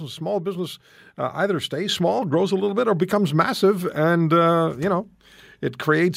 Small business uh, either stays small, grows a little bit, or becomes massive, and uh, you know. It creates